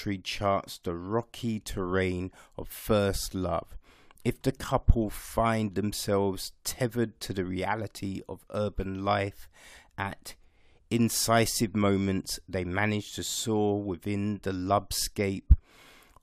charts the rocky terrain of first love. If the couple find themselves tethered to the reality of urban life, at incisive moments they manage to soar within the lovescape